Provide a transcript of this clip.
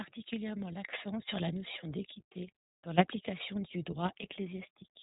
particulièrement l'accent sur la notion d'équité dans l'application du droit ecclésiastique.